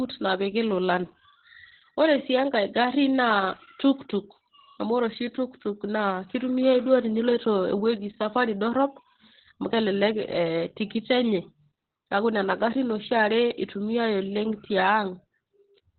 napiki lolan, ore sii enkae gari naa tuktuk. ore ohi tuktuk naa kitumia duo teniloito ewueji esafari dorop, amu kelelek tikit enye, neeku nena garin oshi iytumiae oleng tiang